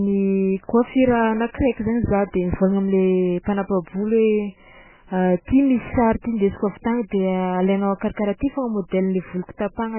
amin'ny coiffure anankiraiky de mivôlagna am'le mpanapa-bolo hoe: ty misy sary ty ndesiko avy tagny de alainao karakaraha ty fao modelin'le voloko tapahana